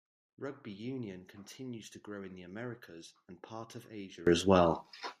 Rugby union continues to grow in the Americas and parts of Asia as well.